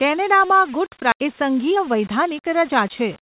કેનેડામાં, Good Friday એ સંઘીય વૈધાનિક રજા છે.